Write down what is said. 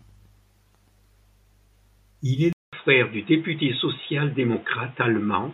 Il est le frère du député social-démocrate allemand